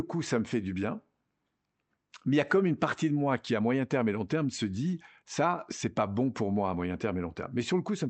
coup, ça me fait du bien. Mais il y a comme une partie de moi qui, à moyen terme et long terme, se dit ça, c'est pas bon pour moi à moyen terme et long terme. Mais sur le coup, ça me